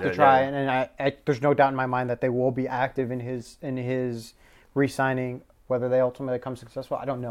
yeah, to try, yeah. and, and I, I, there's no doubt in my mind that they will be active in his in his re-signing. Whether they ultimately come successful, I don't know.